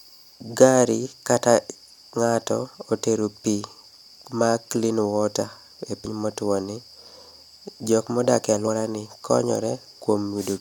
gari kata ng'ato otero pi ma clean water kama otwoni, jok modak e alworani konyore kuom yudo